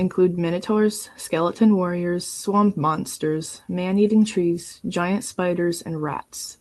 include minotaurs, skeleton warriors, swamp monsters, man-eating trees, giant spiders and rats.